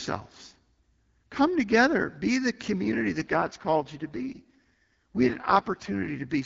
yourselves. Come together. Be the community that God's called you to be. We had an opportunity to be